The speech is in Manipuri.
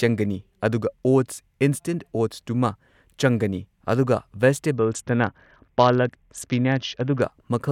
ꯆꯪꯒꯅꯤ ꯑꯗꯨꯒ ꯑꯣꯠꯁ ꯏꯟꯁ꯭ꯇꯦꯟꯠ ꯑꯣꯠꯁꯇꯨꯃ ꯆꯪꯒꯅꯤ ꯑꯗꯨꯒ ꯕꯦꯖꯤꯇꯦꯕꯜꯁꯇꯅ ꯄꯥꯜꯂꯛ ꯁ꯭ꯄꯤꯅꯥꯆ ꯑꯗꯨꯒ